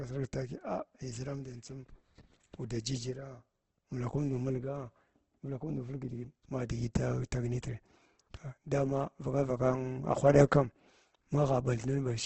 sirga fakiya a lizirandin tsim uuda jijiraa mula kumdu mulga valakumdu vulg kidigit ma digit digit tagnitr toh dama vaka kaka hwaɗag kam magha ɓathnan ba